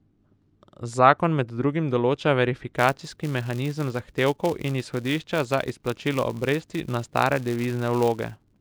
Zakon med drugim določa verifikacijski mehanizem zahtevkov in izhodišča za izplačilo obresti na stare devizne vloge.